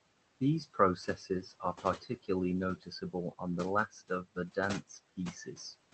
These processes are particularly noticeable on the last of the "Dance" pieces.